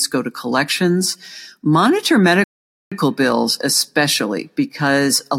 go to collections. Monitor medical bills, especially because a